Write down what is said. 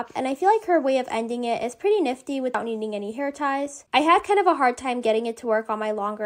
and I feel like her way of ending it is pretty nifty without needing any hair ties. I had kind of a hard time getting it to work on my longer